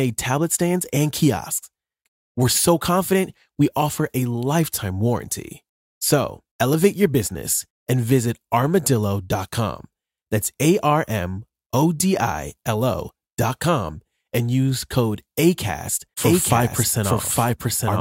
made tablet stands and kiosks. We're so confident we offer a lifetime warranty. So, elevate your business and visit armodilo.com. That's A R M O D I L O.com and use code ACAST for 5% off.